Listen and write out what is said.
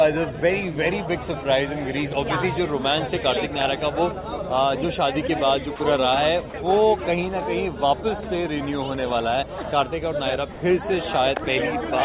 very very big surprise in Greece obviously जो romance है कार्तिक नेहरा का वो जो शादी के बाद जो पूरा रहा है वो कहीं ना कहीं वापस से रिन्यू होने वाला है कार्तिक और नायरा फिर से शायद पहली